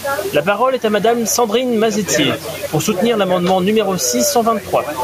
La parole est à Madame Sandrine Mazetier, pour soutenir l’amendement numéro six cent vingt-trois.